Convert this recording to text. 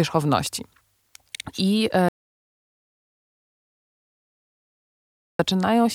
powierzchowności. I, e, zaczynają